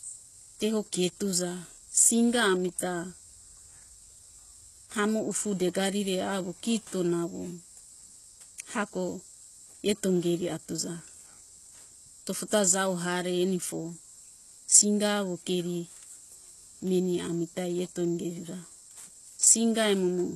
teho ketuza singa amita hamo ufu degarire awo kito nawo hako eto ingeri atuza tofota jau hare enifo singa awo keri meni amita yeto ingerira singa emomo